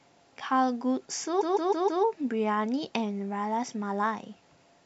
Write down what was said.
Kalguksu Biryani and Ras Malai